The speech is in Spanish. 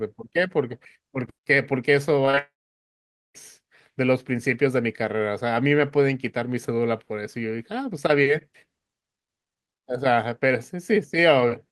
de por qué, porque, porque, porque eso va mis de los principios de mi carrera. O sea, a mí me pueden quitar mi cédula por eso. Y yo dije, ah, pues está bien. O sea, pero sí, sí, sí, ob-